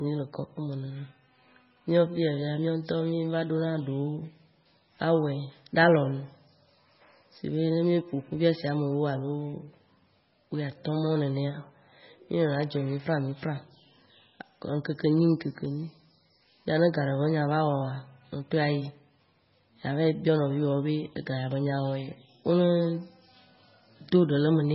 mì le koƒe me nene. Mìabe fiya fia, mìawo ŋtɔwo mì va ɖona ɖewo awɔe ɖe alɔnu. Si be ne mì ƒoƒu fia sie amewo alo wuiatɔ̃ mɔwo nenea, mìnɔna dzɔ 1000f, 1000f ŋkeke enyi ŋkeke enyi, ne ga ɖe be nya va wɔ wòa, wo ŋtɔ ayi ɖe ava yi biɔ nɔviwoawo be, ega ya be nya wɔyi wone do ɖe le eme